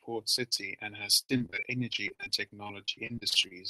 port city and has timber, energy, and technology industries.